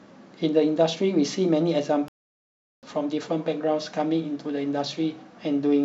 in the industry we've seen many examples from different backgrounds coming into the industry and doing